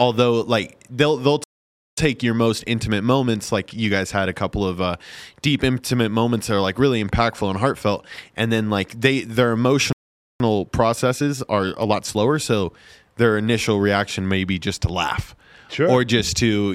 although like they'll they'll take your most intimate moments like you guys had a couple of uh, deep intimate moments that are like really impactful and heartfelt and then like they their emotional processes are a lot slower so their initial reaction may be just to laugh sure. or just to